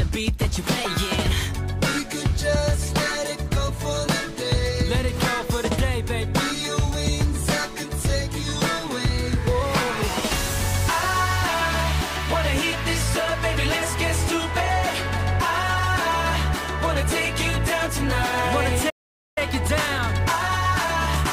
the beat that you're playing? We could just let it go for the day. Let it go for the day, baby.